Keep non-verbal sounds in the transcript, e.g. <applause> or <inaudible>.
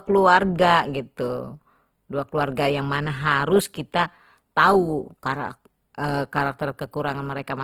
keluarga gitu dua keluarga yang mana harus kita tahu karakter <hesitation> karakter kekurangan mereka